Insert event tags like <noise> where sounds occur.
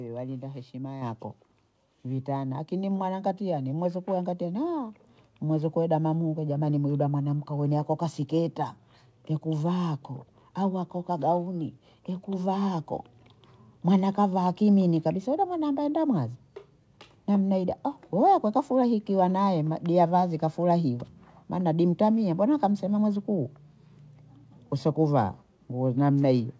walinda heshima yako vitana akini mwanangatiani mwezukuu wanga tena <hesitation> mwezukuu wedaha mamungo jamani mu yuda mwana mkaa we hako ka siketa kekuvaako au hako ka gauni kekuvaako, mwana kavaa kimini kabisa yuda mwana mba ndamazi na mna hiba <hesitation> kweka furahaki wanayo <hesitation> na- diavazi kafurahiwa maana bi mtamiye mbona kamsema mwizukuu, usikuvaa nguo namna hiyo